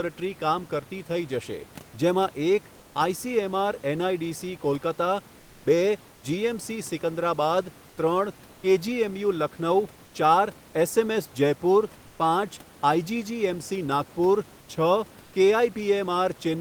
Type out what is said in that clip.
laboratory કામ કરતી થઈ જશે, જેમાં એક આઈસીએમઆર એનઆઈસીડી, કોલકતા બે જીએમસી, સિકંદરાબાદ ત્રણ કેજીએમયુ, લખનૌ ચાર એસએમએસ, જયપુર પાંચ આઈજીજીએમસી, નાગપુર છ કેઆઈપીએમઆર,